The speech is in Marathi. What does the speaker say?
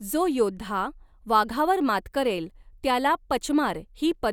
जो योद्धा वाघावर मात करेल त्याला पचमार ही